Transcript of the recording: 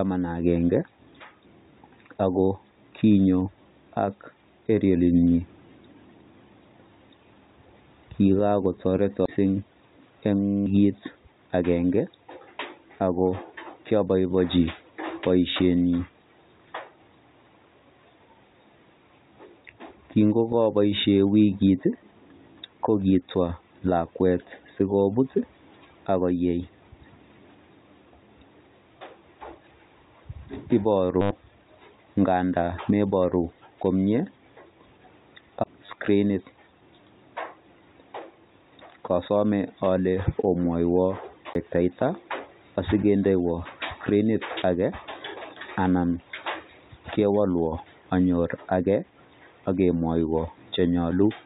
Taman ak agenge ako konyo eriolit nyin kikakotareton mising en wikit agenge ako kiabaebainchi baishet nyin kingokabaishenbwikit kokitwa lakwet sikobit sikoyei ibaru ngandan komie screnit kasome ale omwawon awekta asikendewan screnit age anan kewalwan anyor age agemwaieon chenyalu